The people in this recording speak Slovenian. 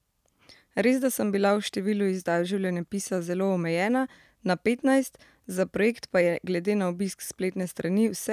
Resda sem bila v številu izdaj življenjepisa zelo omejena, na petnajst, za projekt pa je glede na obisk spletne strani